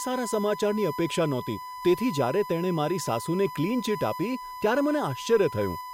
સારા સમાચારની અપેક્ષા નહોતી તેથી જ્યારે તેણે મારી સાસુને ક્લીન ચિટ આપી ત્યારે મને આશ્ચર્ય થયું.